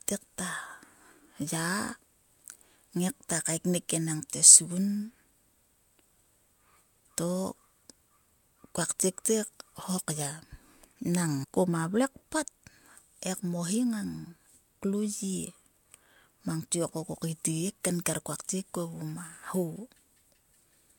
takta ya kngae kaeknik enang tesgun to kua ktiek tngae khok ya nang koma vle kpet he kmohi ngang klo yie mang tiok ko keitgi he kenken kua ktek kuo va ho